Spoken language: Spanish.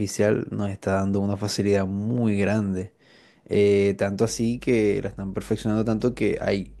artificial nos está dando una facilidad muy grande. Eh, tanto así que la están perfeccionando tanto que hay